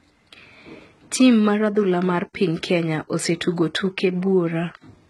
Tim mar adhula mar piny kenya osetugo tuke buora .